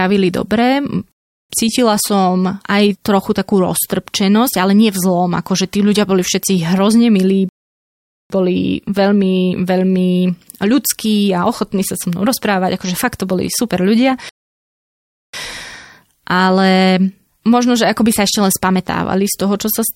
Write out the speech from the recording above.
spravili dobre. Cítila som aj trochu takú roztrpčenosť, ale nie vzlom, akože tí ľudia boli všetci hrozne milí, boli veľmi, veľmi ľudskí a ochotní sa so mnou rozprávať, akože fakt to boli super ľudia. Ale možno, že akoby sa ešte len spametávali z toho, čo sa